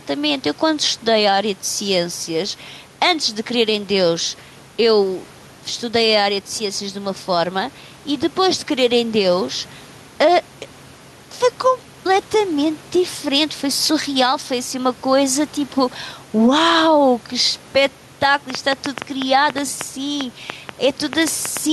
exatamente. Eu, quando estudei a área de ciências, antes de crer em Deus, eu estudei a área de ciências de uma forma e depois de crer em Deus, ah, foi completamente diferente. Foi surreal, foi assim uma coisa tipo: Uau, que espetáculo! Está tudo criado assim, é tudo assim